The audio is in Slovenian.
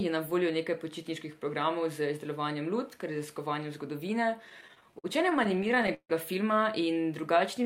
je na voljo nekaj počitniških programov z izdelovanjem lutk, raziskovanjem zgodovine, učenjem animiranega filma in drugačnimi